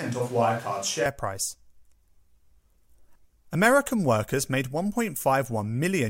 off Wirecard's share price. American workers made 1.51 million